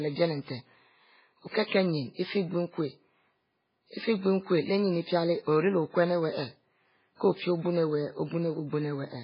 okiele kie nyin ifie gonkur ku leh nyin ori-ori leh okum wu kopic ogumu yah